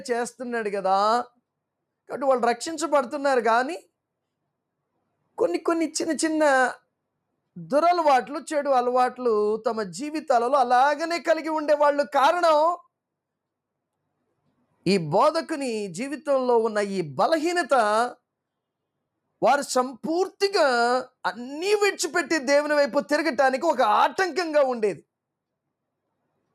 చేస్తున్నాడు కదా కాబట్టి వాళ్ళు రక్షించబడుతున్నారు కానీ కొన్ని కొన్ని చిన్న చిన్న దురలవాట్లు చెడు అలవాట్లు తమ జీవితాలలో అలాగనే కలిగి ఉండేవాళ్ళు కారణం ఈ బోధకుని జీవితంలో ఉన్న ఈ బలహీనత వారు సంపూర్తిగా అన్నీ విడిచిపెట్టి దేవుని వైపు తిరగటానికి ఒక ఆటంకంగా ఉండేది